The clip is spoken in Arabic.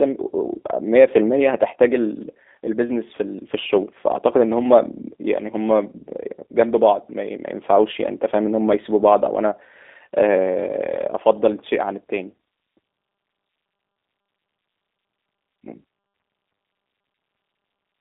م- 100% هتحتاج ال- البيزنس في ال- في الشغل فاعتقد ان هم يعني هم جنب بعض ما ي- ما ينفعوش يعني انت فاهم ان هم يسيبوا بعض او انا آه، افضل شيء عن التاني